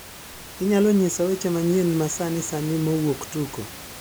Inyalo nyisa weche manyien masani sani mowuok tuko